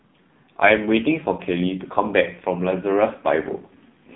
I am waiting for Kaley to come back from Nazareth Bible